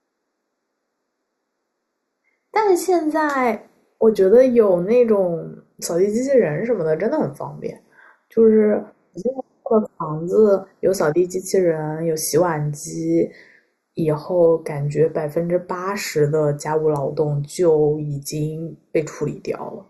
但是现在我觉得有那种扫地机器人什么的，真的很方便。就是房子有扫地机器人，有洗碗机，以后感觉百分之八十的家务劳动就已经被处理掉了，